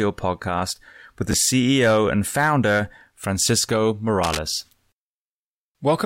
Shield podcast with the CEO and founder, Francisco Morales. Welcome